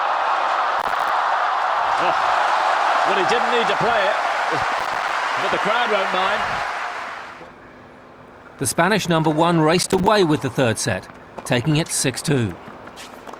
Oh. Well, he didn't need to play it, but the crowd won't mind. The Spanish number one raced away with the third set, taking it 6-2.